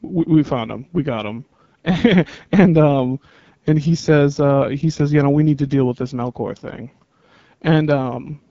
we, we found him. We got him." and um, and he says uh, he says, "You know, we need to deal with this Melkor thing." And um,